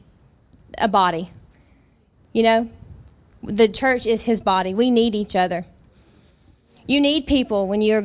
a body. You know, the church is his body. We need each other. You need people when you're